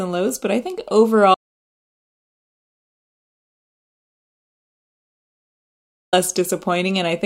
and lows, but I think overall, less disappointing, and I